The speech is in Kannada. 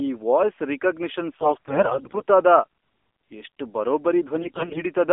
ಈ ವಾಯ್ಸ್ ರಿಕಗ್ನಿಷನ್ ಸಾಫ್ಟವೇರ್ ಅದ್ಭುತ್ ಅದ! ಎಷ್ಟ್ ಬರೊಬ್ಬರಿ ಧ್ವನಿ ಕಂಡ್ ಹಿಡಿತದ!